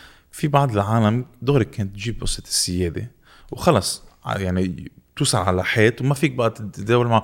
في بعض العالم دغري كانت تجيب قصه السياده وخلص يعني توسع على حيط وما فيك بقى تتداول معه